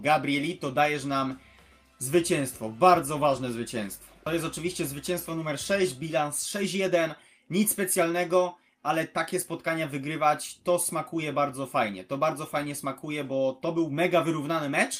Gabrielito, dajesz nam zwycięstwo, bardzo ważne zwycięstwo. To jest oczywiście zwycięstwo numer 6, bilans 6-1. Nic specjalnego, ale takie spotkania wygrywać to smakuje bardzo fajnie. To bardzo fajnie smakuje, bo to był mega wyrównany mecz.